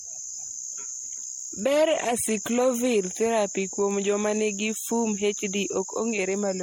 ber acyclovir therapy kuom jomanigi FUMHD ok ong'ere malong'o